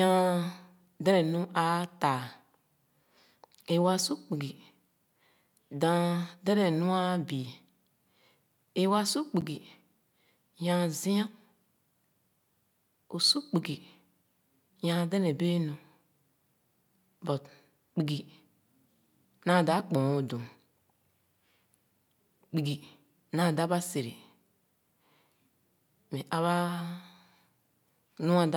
Nyaan dɛnɛ nu āā tāā, é waa su kpugi dāān yibe nu āā bii, é waa su kpugi nyāā zia, ō su kpugi nyaa dɛnɛ bēē nu but kpugi naa dáp kpoa ō dum, kpungi naa dāp asere. Meh aba nu’ā